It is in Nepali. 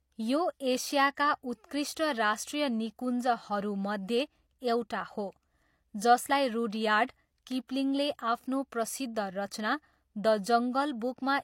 यो एसियाका उत्कृष्ट राष्ट्रिय निकुञ्जहरूमध्ये एउटा हो, जसलाई रुडयार्ड किपलिङले आफ्नो प्रसिद्ध रचना द जङ्गल बुकमा